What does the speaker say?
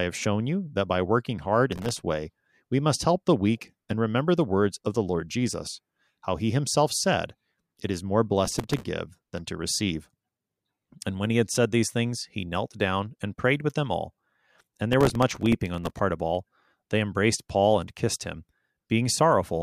have shown you that by working hard in this way, we must help the weak and remember the words of the Lord Jesus, how he himself said, It is more blessed to give than to receive. And when he had said these things, he knelt down and prayed with them all. And there was much weeping on the part of all. They embraced Paul and kissed him, being sorrowful,